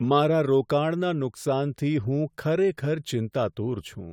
મારા રોકાણના નુકસાનથી હું ખરેખર ચિંતાતુર છું.